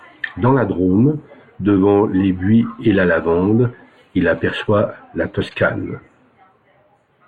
Dans la Drôme, devant les buis et la lavande, il aperçoit la Toscane.